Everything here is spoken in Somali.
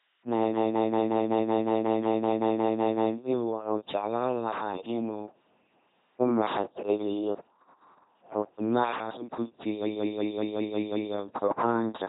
"Naadigu wuxuu jeclaan lahaa inuu u mahadceliyo xubnaha guddiga go'aanka